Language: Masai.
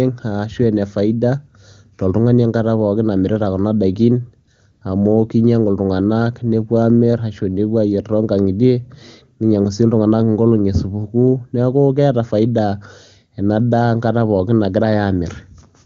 arashu ene faida toltung'ani enkata pookin namirita kuna daikin amu kinyang'u iltung'anak nepuo aamir ashu nepuo aayie too nkang'itie, ninyang'u sii iltung'anak inkolong'i e supukuu. Neeku keeta faida ena daa enkata pookin nagirai aamir.